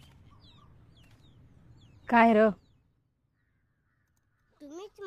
काय र तुम्हीच